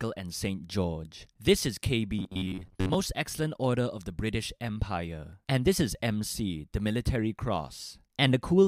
and St. George. This is KBE, the Most Excellent Order of the British Empire. And this is MC, the Military Cross. And the cool